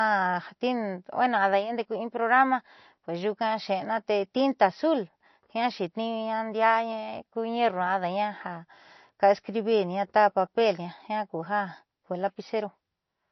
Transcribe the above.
bueno ada'aña nde'eku in programa pues nyuuka xe'ena tee tinta azul jiaa xeetniiñuña ndiaaña ku ñerru ada'aña ka escribirña ta papelña jiaa kuja pues lapicero.